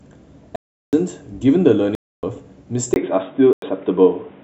present given the learning curve mistakes are still acceptable